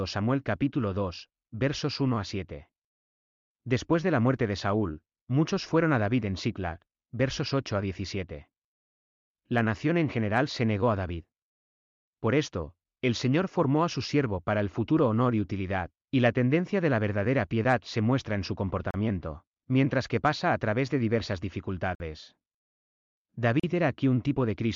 Samuel capítulo 2, versos 1 a 7. Después de la muerte de Saúl, muchos fueron a David en Siclag, versos 8 a 17. La nación en general se negó a David. Por esto, el Señor formó a su siervo para el futuro honor y utilidad, y la tendencia de la verdadera piedad se muestra en su comportamiento mientras que pasa a través de diversas dificultades. David era aquí un tipo de